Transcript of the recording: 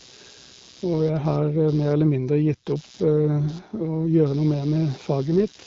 Og jeg har mer eller mindre gitt opp å gjøre noe mer med faget mitt.